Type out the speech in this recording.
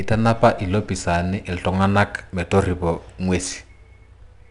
Eitanapa ilopiisani iltunganak metorripo nguesi.